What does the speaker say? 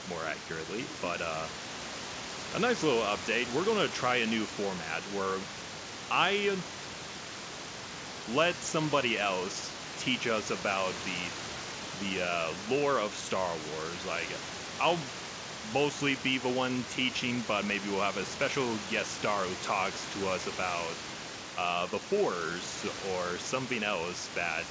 more accurately. But uh, a nice little update. We're going to try a new format where I uh, let somebody else teach us about the the uh, lore of Star Wars. Like I'll mostly be the one teaching, but maybe we'll have a special guest star who talks to us about uh, the fours or something else that